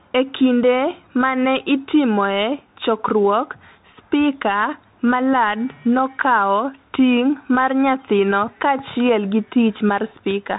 E kinde ma ne itimoe chokruok, Spika Mallard nokawo ting’ mar nyathino kaachiel gi tich mar Spika.